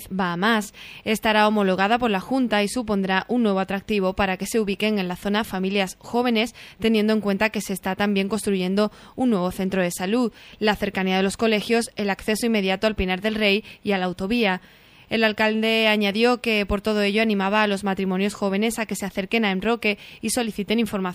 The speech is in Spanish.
va a más. Estará homologada por la Junta y supondrá un nuevo atractivo para que se ubiquen en la zona familias jóvenes, teniendo en cuenta que se está también construyendo un nuevo centro de salud, la cercanía de los colegios, el acceso inmediato al Pinar del Rey y a la autovía. El alcalde añadió que por todo ello animaba a los matrimonios jóvenes a que se acerquen a Enroque y soliciten información